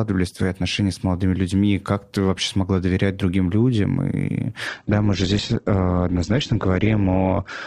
складывались твои отношения с молодыми людьми? Как ты вообще смогла доверять другим людям? И да, мы же здесь э, однозначно говорим о